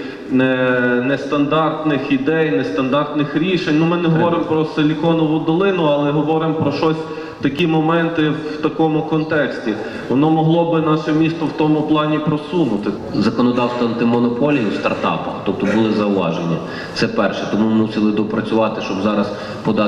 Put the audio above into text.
нестандартних ідей, нестандартних рішень. Ну, Ми не говоримо про силіконову долину, але говоримо про щось такі моменти в такому контексті. Воно могло би наше місто в тому плані просунути. Законодавство антимонополії в стартапах, тобто були зауваження. Це перше, тому ми мусили допрацювати, щоб зараз подати